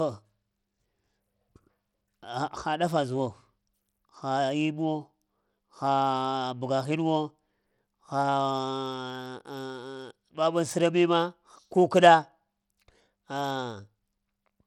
to agh-ha ɗafa zəwo, ha immwo, ha bəga hinwo, ha ɓaɓaŋ səra mma kukoɗa